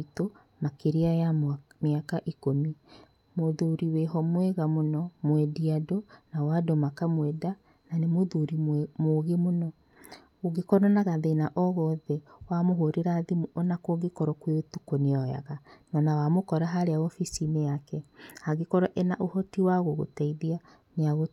witũ makĩria ya mĩaka ikũmi. Mũthuri wĩho mwega mũno, mwendi andũ nao andũ makamwenda, na nĩ mũthuri mũũgĩ mũno. Ũngĩkorwo na gathĩna o gothe, wamuhũrĩra thimũ ona kũngĩkorwo kwĩ ũtukũ nĩ oyaga. Ona wamũkora harĩa obici-inĩ yake, angĩkorwo ena ũhoti wa gũgũteithia,